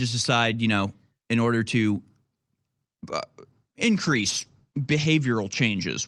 just decide, you know, in order to uh, increase behavioral changes,